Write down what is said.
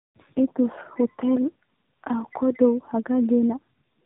i tus hoteello aad ugu dhow agagaarkayga